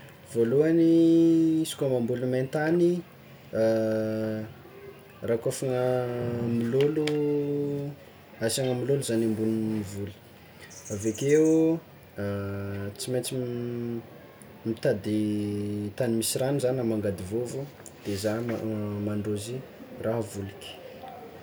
Voalohany izy koa mamboly main-tany, rakôfagna molôlo asiàgna molôlo zany ambonin'ny voly, avy akeo tsy maintsy mitady tany misy rano zany na mangady vovo de zah mandrozy raha voliky.